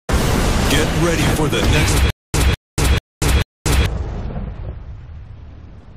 Get ready for the next